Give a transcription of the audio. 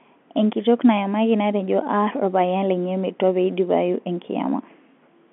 Enkitok nayamaki natejo ar opayian lenye metwa peidipayu enkiyama.